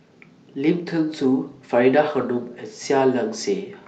Lim Thean Soo Faridah Hanum and Seah Liang Seah